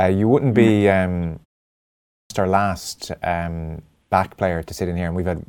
Uh, you wouldn't be mm-hmm. um, or last um, back player to sit in here, and we've had